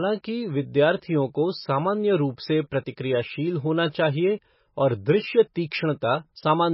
हालांकि, विद्यार्थियों को सामान्य रूप से प्रतिक्रियाशील होना चाहिए, और दृश्य तीक्ष्णता सामान्य